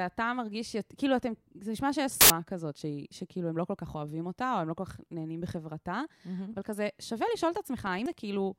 אתה מרגיש, שאת, כאילו, אתם, זה נשמע שיש כזאת, ש, שכאילו הם לא כל כך אוהבים אותה, או הם לא כל כך נהנים בחברתה, mm-hmm. אבל כזה, שווה לשאול את עצמך, זה כאילו